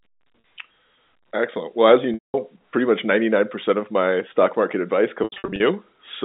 Excellent. Well, as you know, pretty much 99% of my stock market advice comes from you.